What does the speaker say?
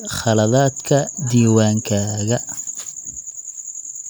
khaladaadka diiwaankaaga.